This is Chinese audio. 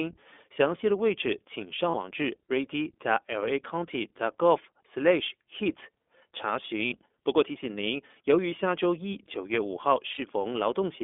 详细的位置请上网至 ready. 加 la county. dot gov slash heat 查询。不过提醒您，由于下周一九月五号适逢劳动